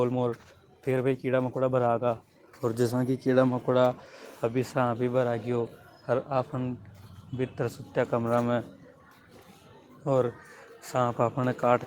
उमें ओर कीड़ा कांटा भरबा को डर रेवे। अर जसा की सांप ही भरा गयो ओर आपन ये काट